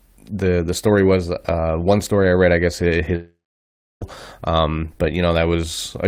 the the story was uh, one story I read. I guess his um, but you know that was